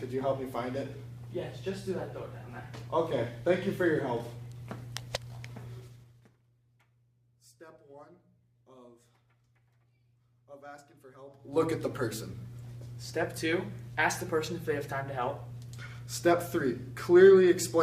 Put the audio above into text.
Could you help me find it? Yes, just do that door down there. Okay, thank you for your help. Step one of, of asking for help, look at the person. Step two, ask the person if they have time to help. Step three, clearly explain